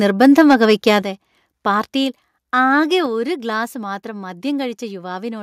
നിർബന്ധം വകവെക്കാതെ പാർട്ടിയിൽ ആകെ ഒരു ഗ്ലാസ് മാത്രം മദ്യം കഴിച്ച യുവാവിനോട്